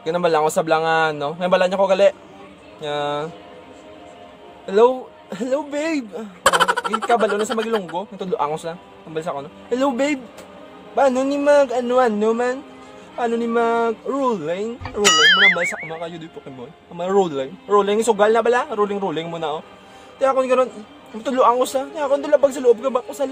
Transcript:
Ganun ba lang ako sa blangan, no? May bala niya ko gali. Yeah. hello, hello babe! Uh, ka na sa maglunggo. Natudlo ako sa. Ang sa ako, no? Hello babe! Paano ni mag, ano, ano man? Paano ni mag, rolling? Rolling muna ba? sa mga kayo di Pokemon? Ama, rolling? Rolling, sugal na bala? Rolling, rolling mo na, oh. Tiyak ko nga ron, matuluan ko sa, tiyak ko nalabag sa loob ka ba? Kusala